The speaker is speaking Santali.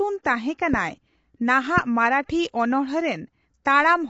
ᱛᱟᱦᱮᱸ ᱠᱟᱱᱟᱭ ᱱᱟᱦᱟᱜ ᱢᱟᱨᱟᱴᱷᱤ ᱚᱱᱚᱬᱦᱮ ᱨᱮᱱ ᱛᱟᱲᱟᱢ